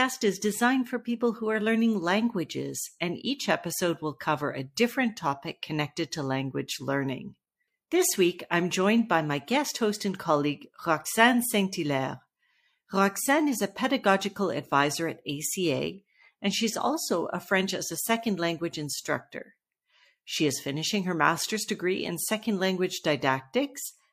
is designed for people who are learning languages, and each episode will cover a different topic connected to language learning. This week, I'm joined by my guest host and colleague, Roxane Saint Hilaire. Roxane is a pedagogical advisor at ACA, and she's also a French as a second language instructor. She is finishing her master's degree in second language didactics,